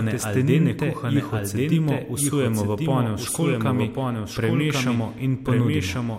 testenine kuhane al dente, jih odcedimo, vsujemo v ponev s školjkami, premešamo